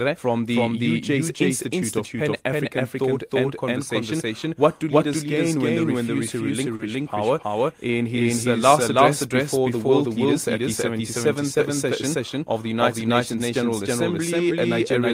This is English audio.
from the UJ's Institute of Pan African Thought and Conversation. What do leaders gain when they refuse to relinquish power? In his uh, last address before the world leaders at the 77th session of the United Nations General Assembly, uh, Nigeria's